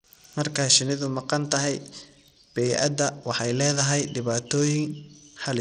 Marka shinnidu maqan tahay, bay'ada waxay leedahay dhibaatooyin halis